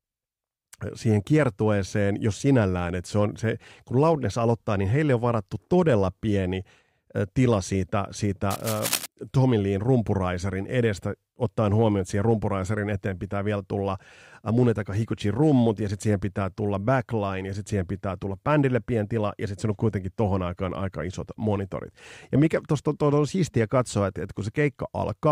siihen kiertueeseen jo sinällään, että se on se, kun Loudness aloittaa, niin heille on varattu todella pieni äh, tila siitä, siitä äh, Tommy rumpuraiserin edestä ottaen huomioon, että siihen rumpuraiserin eteen pitää vielä tulla äh, Munetaka Hikuchi rummut, ja sitten siihen pitää tulla backline, ja sitten siihen pitää tulla bändille pieni tila, ja sitten se on kuitenkin tohon aikaan aika isot monitorit. Ja mikä tuosta on siistiä katsoa, että, että kun se keikka alkaa,